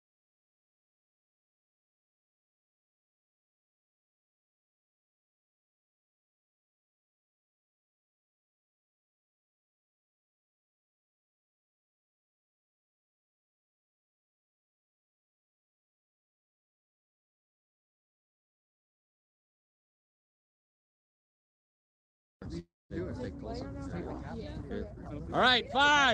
we it. Stay closer. Stay All right, five,